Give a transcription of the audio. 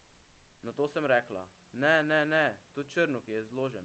Nato sem rekla: 'Ne, ne, ne, to črno, ki je zložena